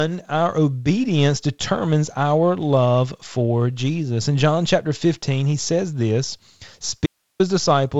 our obedience determines our love for Jesus. In John chapter 15, he says this, speaking his disciples